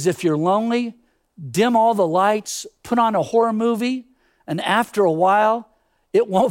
if you're lonely, dim all the lights, put on a horror movie, and after a while, it won't